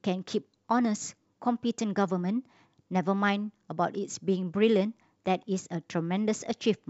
can keep honest competent government never mind about its being brilliant that is a tremendous achievement